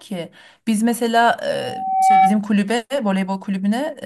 ki. Biz mesela e, şey bizim kulübe voleybol kulübüne e,